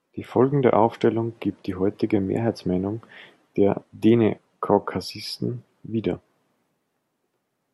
Die folgende Aufstellung gibt die heutige Mehrheitsmeinung der „Dene-Kaukasisten“ wieder.